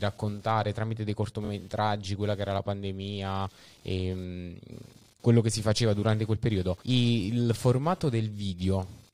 raccontare tramite dei cortometraggi quella che era la pandemia e, ehm, quello che si faceva durante quel periodo, il formato del video